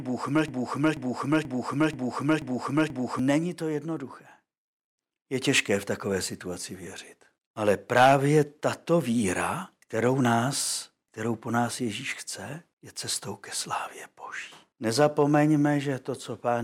není to jednoduché. Je těžké v takové situaci věřit. Ale právě tato víra, kterou nás, kterou po nás Ježíš chce, je cestou ke slávě Boží. Nezapomeňme, že to, co Pán